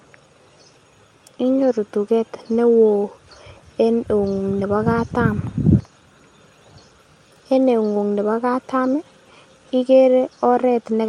inyoru tuget ne woo en eung'ung nebo katam, en eung'ung nebo katam ii? Igere oret